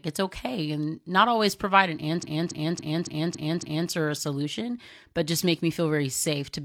it's okay and not always provide an answer or a solution, but just make me feel very safe to